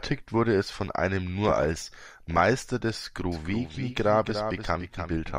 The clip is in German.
wurde es von einem nur als "Meister des Scrovegni-Grabes" bekannten Bildhauer.